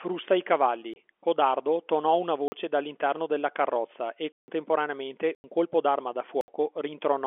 Frusta i cavalli, codardo tonò una voce dall’interno della carrozza e contemporaneamente un colpo d’arma da fuoco rintronò